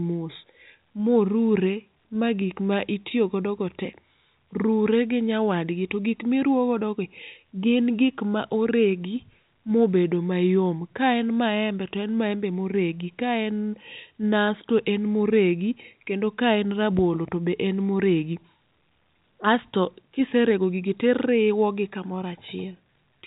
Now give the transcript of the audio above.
mos morure magik ma itiyo godogote rure gi nyawadgi to gik miruo godogi gin gik ma oregi mobedo mayom. Kaen maembe to en maembe moregi, kaen nas to en moregi kendo kaen rabolo tobe en moregi. Asto kiserego gigi tiriwogi kamoro achiel